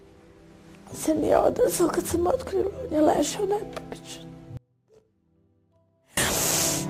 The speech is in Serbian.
se nije odazvao kad sam otkrila, da on je lešao nepobično.